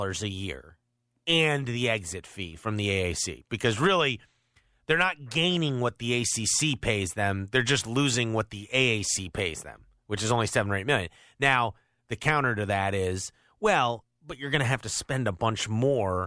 year and the exit fee from the AAC because really they're not gaining what the ACC pays them. They're just losing what the AAC pays them, which is only seven or eight million. Now, the counter to that is, well, but you're going to have to spend a bunch more